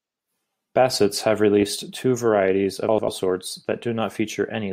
Bassett's have released two varieties of allsorts that do not feature any